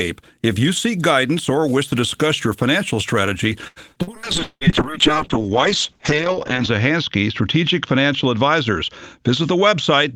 If you seek guidance or wish to discuss your financial strategy, don't hesitate to reach out to Weiss, Hale, and Zahansky Strategic Financial Advisors. Visit the website,